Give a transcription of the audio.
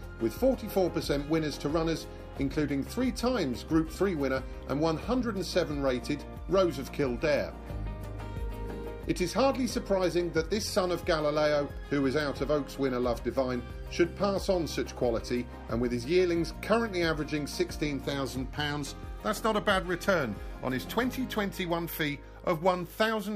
with 44% winners to runners, including three times Group 3 winner and 107 rated Rose of Kildare. It is hardly surprising that this son of Galileo, who is out of Oaks winner Love Divine, should pass on such quality, and with his yearlings currently averaging £16,000, that's not a bad return on his 2021 fee of £1,000